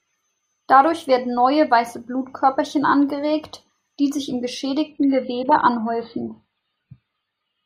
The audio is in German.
Dadurch werden neue weiße Blutkörperchen angeregt, die sich im geschädigten Gewebe anhäufen.